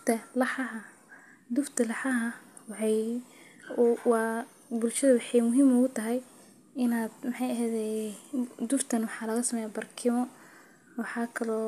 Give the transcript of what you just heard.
laxaxa, duufta laxaxa, waxay waa bulshada waxay muxiim ogu taxay, inad maxay exedey, duuftan waxa lagasameya barkimo, waxa kalo